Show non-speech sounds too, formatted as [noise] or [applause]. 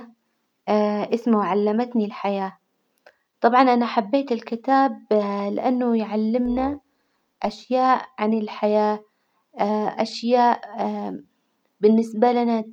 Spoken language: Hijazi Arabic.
[hesitation] إسمه علمتني الحياة، طبعا أنا حبيت الكتاب [hesitation] لإنه يعلمنا أشياء عن الحياة [hesitation] أشياء [hesitation] بالنسبة لنا